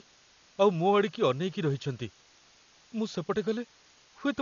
ଆଉ ମୋ ଆଡ଼ିକି ଅନେଇକି ରହିଚନ୍ତି । ମୁଁ ସେପଟେ ଗଲେ, ହୁଏତ